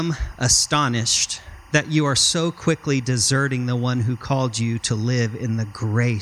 astonished that you are so quickly deserting the one who called you to live in the grace